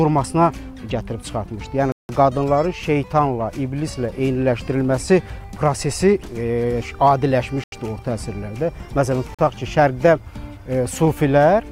durmasına gətirib çıxartmışdı. Yəni qadınların şeytanla, iblislə eyniləşdirilməsi prosesi e, adiləşmişdi orta əsrlərdə. Məsələn tutaq ki, şərqdə e, sufilər